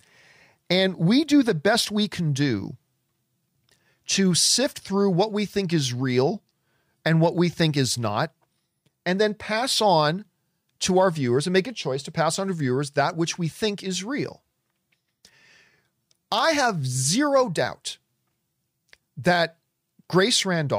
And we do the best we can do to sift through what we think is real and what we think is not, and then pass on to our viewers and make a choice to pass on to viewers that which we think is real. I have zero doubt that Grace Randolph